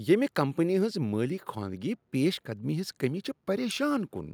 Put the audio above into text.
ییمِہ کمپنی ہنز مٲلی خواندگی پیش قدمی ہنز کمی چھ پریشان کن۔